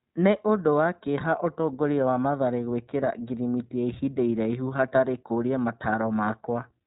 "Nĩ ũndũ wa kĩ eha ũtongoria wa Mathare gwĩ kĩ ra ngirimiti ya ihinda iraihu hatarĩ kũria mataro makwa"